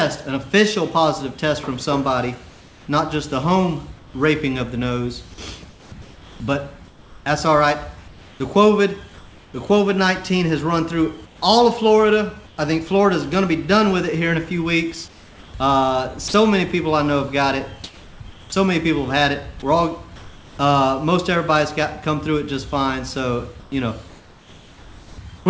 test, an official positive test from somebody, not just the home raping of the nose. But that's all right. The COVID, the COVID-19 has run through all of Florida. I think Florida is going to be done with it here in a few weeks. Uh, so many people I know have got it. So many people have had it. We're all, uh, most everybody's got come through it just fine. So you know, we're